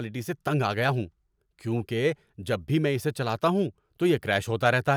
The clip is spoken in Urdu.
کوالٹی سے تنگ آ گیا ہوں کیونکہ جب بھی میں اسے چلاتا ہوں تو یہ کریش ہوتا رہتا